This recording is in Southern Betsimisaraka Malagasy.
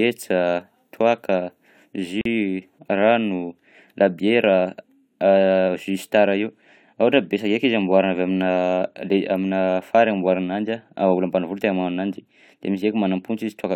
betsa, toàka, jus, rano, labiera, jus star io. Raha ohatra betsa ndraika izy amboarina avy aminà le aminà fary amboarana ananjy a olo ambanivolo tegna magnano ananjy. De misy eky manampontsy izy toàka